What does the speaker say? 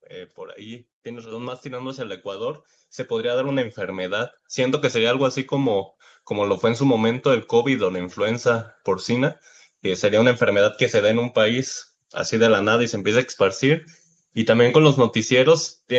eh, por ahí, tienes razón, más tirando hacia el Ecuador, se podría dar una enfermedad. Siento que sería algo así como, como lo fue en su momento el COVID o la influenza porcina, que sería una enfermedad que se da en un país así de la nada y se empieza a esparcir. Y también con los noticieros,